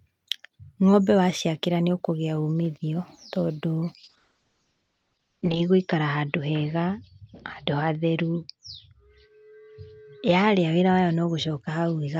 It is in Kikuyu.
Ng'ombe waciakĩra nĩ ũkũgĩa umithio tondũ nĩ igũikara handũ hega, handũ hatheru yarĩa wĩra wayo no gũcoka hau